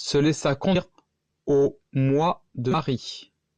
se laissa conduire au mois de Marie.